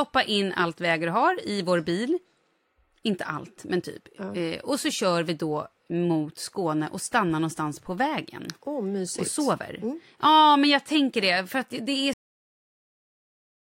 stoppa in allt väger har i vår bil. Inte allt, men typ. Ja. Eh, och så kör vi då mot Skåne och stannar någonstans på vägen. Oh, mysigt. Och sover. Mm. Ja, men jag tänker det. För att det är